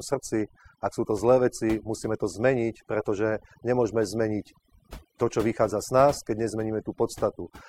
srdci. Ak sú to zlé veci, musíme to zmeniť, pretože nemôžeme zmeniť to, čo vychádza z nás, keď nezmeníme tú podstatu.